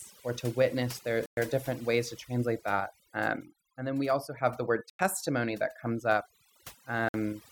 or to witness. There, there are different ways to translate that. Um, and then we also have the word testimony that comes up um,